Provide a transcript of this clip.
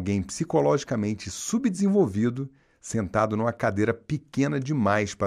alguém psicologicamente subdesenvolvido sentado numa cadeira pequena demais para